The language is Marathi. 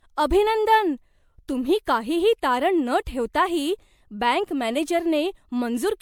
अभिनंदन! तुम्ही काहीही तारण न ठेवताही बँक मॅनेजरने मंजूर